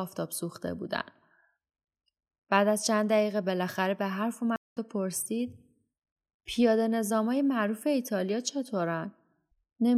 آفتاب سوخته بودن. بعد از چند دقیقه بالاخره به حرف اومد و پرسید پیاده نظامای معروف ایتالیا چطورن؟